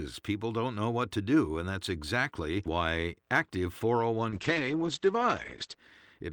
People don't know what to do, and that's exactly why Active 401k was devised. It